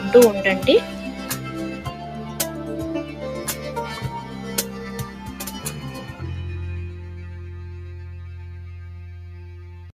ఉండండి